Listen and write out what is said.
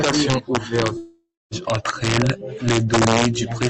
applications ouvertes entre elles les données du